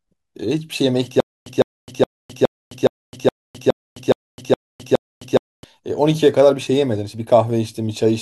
E, Hiçbir şey yemeye ihtiyacınız e, on ikiye kadar bir şey yemedin. İşte bir kahve içtin, bir çay